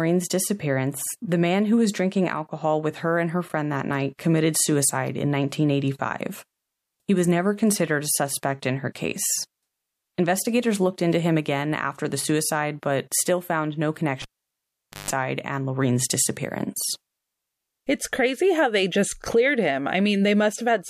Lorraine's disappearance, the man who was drinking alcohol with her and her friend that night committed suicide in 1985. He was never considered a suspect in her case. Investigators looked into him again after the suicide, but still found no connection suicide and Lorraine's disappearance. It's crazy how they just cleared him. I mean, they must have had